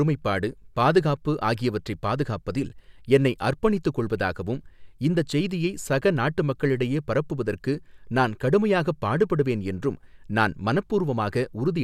ஒருமைப்பாடு, பாதுகாப்பு ஆகியவற்றைப் பாதுகாப்பதில் என்னை அர்ப்பணித்துக் கொள்வதாகவும், இந்தச் செய்தியை சக நாட்டுமக்களிடையே பரப்புவதற்கு நான் கடுமையாகப் பாடுபடுவேன் என்றும் நான் மனப்பூர்வமாக